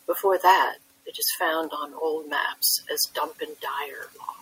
Before that, it is found on old maps as Dunpendyrlaw.